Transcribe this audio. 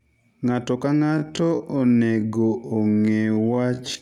Ng'ato ka ng'ato onego ong'e wach